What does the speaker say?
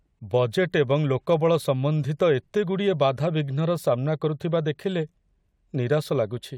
Budget ଏବଂ ଲୋକବଳ ସମ୍ବନ୍ଧିତ ଏତେଗୁଡ଼ିଏ ବାଧାବିଘ୍ନର ସାମ୍ନା କରୁଥିବା ଦେଖିଲେ ନିରାଶ ଲାଗୁଛି।